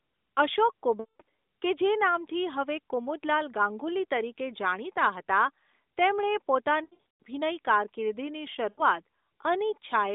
અશોક કુમાર, કે જે નામથી હવે કુમુદલાલ ગાંગુલી તરીકે જાણીતા હતા, તેમણે પોતાની અભિનય કારકીર્દિની શરૂઆત અનિચ્છાએ